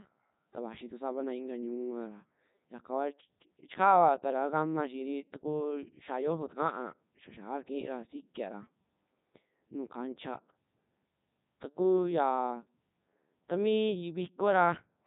ta vayii tu savana inka ñu'u vara yaka kuaa chi- chikavatara gana xiiri, takuu xiaa xiojo takaa xia xiaara kiira sikiara nuju kancha, ta kuu ya ta mii viko ra